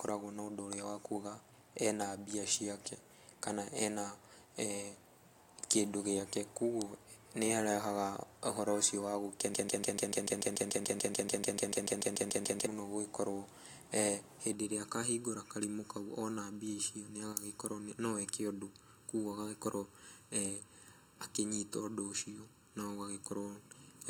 arĩkoragwo na ũndũ ũrĩa wa kuga ena mbia ciake kana ena kĩndũ gĩake, kogwo nĩ arehaga ũhoro ũcio wa gũkenerera mũno gũgĩkorwo hĩndĩ ĩrĩa akahingũra karimu kau oona mbia icio no eke ũndũ. Kogwo agagĩkorwo akĩnyita ũndũ ũcio na ũgagĩkorwo